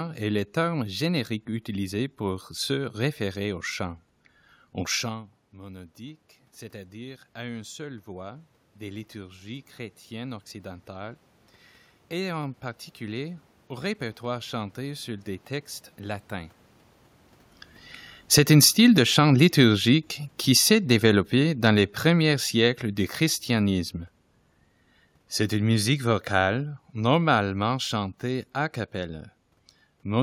» est le terme générique utilisé pour se référer au chant. Au chant monodique, c'est-à-dire à une seule voix, des liturgies chrétiennes occidentales, et en particulier au répertoire chanté sur des textes latins. C'est un style de chant liturgique qui s'est développé dans les premiers siècles du christianisme. C'est une musique vocale, normalement chantée a cappella